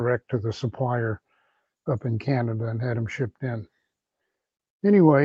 direct to the supplier up in Canada and had them shipped in. Anyway,